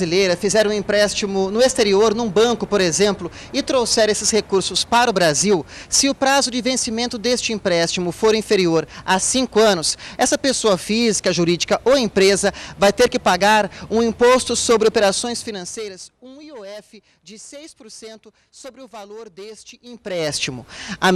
brasileira fizer um empréstimo no exterior, num banco, por exemplo, e trouxer esses recursos para o Brasil, se o prazo de vencimento deste empréstimo for inferior a cinco anos, essa pessoa física, jurídica ou empresa vai ter que pagar um imposto sobre operações financeiras, um IOF, de 6% sobre o valor deste empréstimo. A